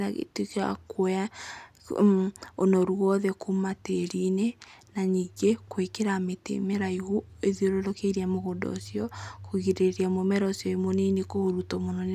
gĩtuĩke wa kuoya ũnoru wothe kuma tĩri-inĩ. Na ningĩ, gũĩkĩra mĩtĩ mĩraihu ĩthiũrũrũkĩirie mũgũnda ũcio, kũgirĩrĩria mũmera ũcio wĩmũnini kũhũrutwo nĩ